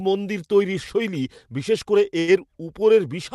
মন্দির তৈরির শৈলী, বিশেষ করে এর উপরর বিশাল